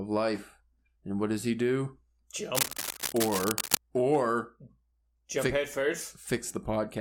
of life. And what does he do? Jump. Or or jump fi- head first. Fix the podcast.